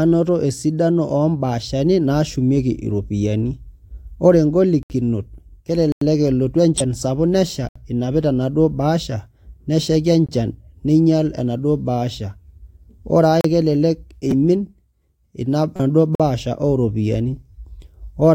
anoto esidano ombaashani nashumieki iropiyiani. Ore golikinot, kelelek elotu enchan sapuk nesha inapita enaduo bahasha, neshaiki enchan neinyal enaduo bahasha. Ore ai kelelek eimin enaduo bahasha oropiyiani. Ore